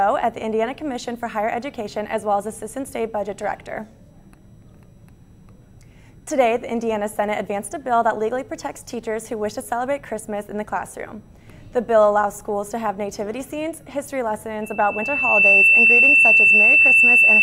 at the Indiana Commission for Higher Education as well as Assistant State Budget Director. Today, the Indiana Senate advanced a bill that legally protects teachers who wish to celebrate Christmas in the classroom. The bill allows schools to have nativity scenes, history lessons about winter holidays, and greetings such as Merry Christmas and